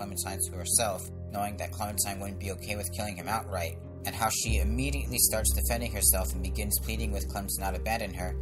Clementine to herself, knowing that Clementine wouldn't be okay with killing him outright, and how she immediately starts defending herself and begins pleading with Clem to not abandon her,